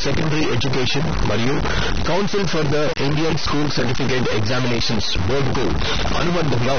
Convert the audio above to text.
secondary education మరియు council for the Indian school certificate examinations బోర్డ్కు అనుబంధంగా